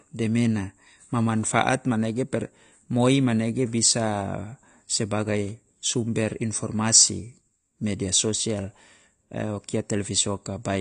demena, ma manfaat manege pert moi manege bisa sebagai sumber informasi media sosial, o kia televisi oka, baik